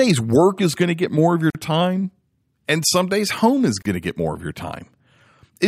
days work is going to get more of your time, and some days home is going to get more of your time. It